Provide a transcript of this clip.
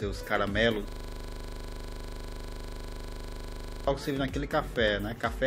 seus caramelos, logo servido naquele café, né? Café